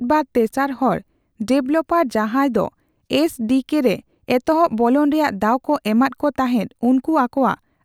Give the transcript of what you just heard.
ᱵᱟᱨ ᱛᱮᱥᱟᱨ ᱦᱚᱲ ᱰᱮᱵᱷᱮᱞᱯᱟᱨ ᱡᱟᱦᱟᱸᱭ ᱫᱚ ᱮᱥᱹᱰᱤᱹᱠᱮᱹᱼ ᱨᱮ ᱮᱛᱚᱦᱚᱵ ᱵᱚᱞᱚᱱ ᱨᱮᱭᱟᱜ ᱫᱟᱣ ᱠᱚ ᱮᱢᱟᱫ ᱠᱚ ᱛᱟᱦᱮᱫ ᱩᱱᱠᱩ ᱟᱠᱚᱣᱟᱜ